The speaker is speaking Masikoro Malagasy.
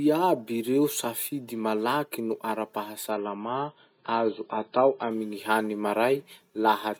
iaby ireo safidy malaky noho ara-pahasalama afaky atao amin'ny hany maray laha